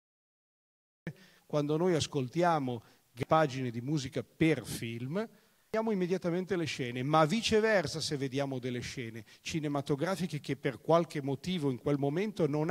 quando noi ascoltiamo pagine di musica per film, immaginiamo immediatamente le scene, ma viceversa se vediamo delle scene cinematografiche che per qualche motivo in quel momento non